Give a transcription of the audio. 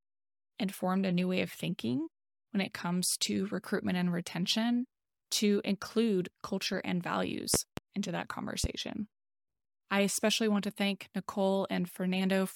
informed a new way of thinking when it comes to recruitment and retention to include culture and values into that conversation. I especially want to thank Nicole and Fernando